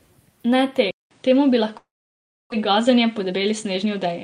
Ne tek, temu bi lahko gazenje po debeli snežni odeji.